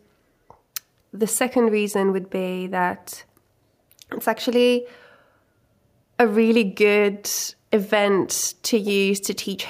the second reason would be that it's actually a really good event to use to teach